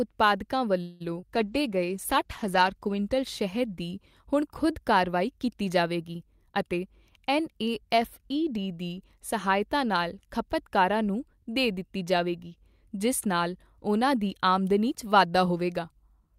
ਉਤਪਾਦਕਾਂ ਵੱਲੋਂ ਕੱਢੇ ਗਏ ਸੱਠ ਹਜ਼ਾਰ ਕੁਇੰਟਲ ਸ਼ਹਿਦ ਦੀ ਹੁਣ ਖੁਦ ਕਾਰਵਾਈ ਕੀਤੀ ਜਾਏਗੀ ਅਤੇ ਨੇਫ਼ੇਡ ਦੀ ਸਹਾਇਤਾ ਨਾਲ ਖਪਤਕਰਵਾਂ ਨੂੰ ਦੇ ਦਿੱਤੀ ਜਾਵੇਗੀ, ਜਿਸ ਨਾਲ ਉਨਾਂ ਦੀ ਆਮਦਨੀ ਚ ਵਾਧਾ ਹੋਵੇਗਾ।